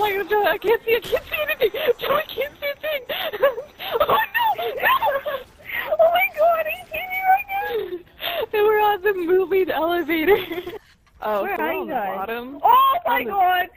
like i can not see, I can't see anything! Joe, I can't see a thing! oh no! Oh my god, are you kidding me right now? And we're on the moving elevator. Oh, Where are you guys? Bottom. Oh my god!